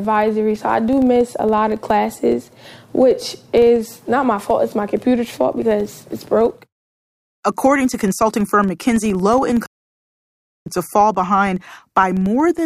advisory, so I do miss a lot of classes, which is not my fault, it's my computer's fault because it's broke. According to consulting firm McKinsey, low income to fall behind by more than